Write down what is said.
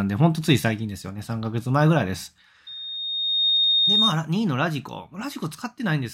んで、ほんとつい最近ですよね。3ヶ月前ぐらいです。で、まあ、2位のラジコ。ラジコ使ってないんです